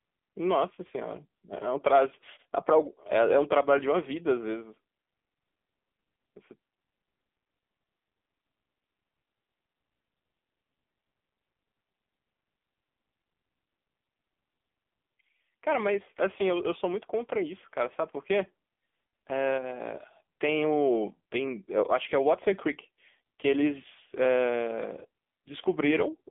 Nossa senhora, é um traje, é pra algu- é- é um trabalho de uma vida às vezes. Você- Cara, mas assim, eu, eu sou muito contra isso, cara, sabe por quê? É, tem o, tem, eu acho que é o Watson Crick, que eles é, descobriram